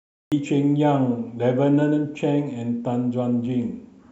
Lee Cheng Yan Lavender Chang and Tan Chuan Jin